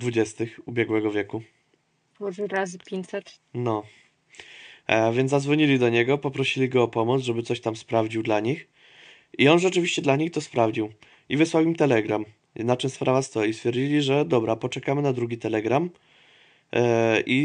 dwudziestych ubiegłego wieku. Może razy 500. No. E, więc zadzwonili do niego, poprosili go o pomoc, żeby coś tam sprawdził dla nich. I on rzeczywiście dla nich to sprawdził. I wysłał im telegram, na czym sprawa stoi. Stwierdzili, że dobra, poczekamy na drugi telegram e, i